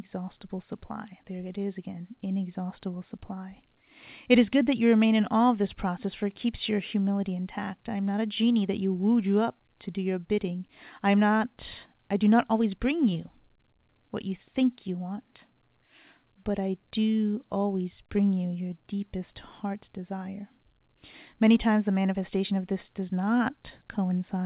inexhaustible supply. There it is again inexhaustible supply. It is good that you remain in awe of this process, for it keeps your humility intact. I am not a genie that you wooed you up to do your bidding. I am not, I do not always bring you what you think you want, but I do always bring you your deepest heart's desire. Many times, the manifestation of this does not coincide